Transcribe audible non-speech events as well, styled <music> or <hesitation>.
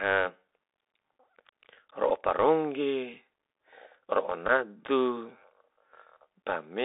ngaha, ro'o parongge, ro'o nadu, <hesitation>